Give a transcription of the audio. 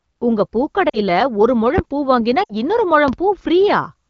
உங்க பூக்கடையில் ஒரு முழம் பூ வாங்கினால் இன்னொரு முழம் பூ ஃப்ரீயா!